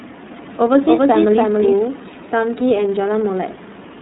Overseas Family School SAM Kee and Jalan Molek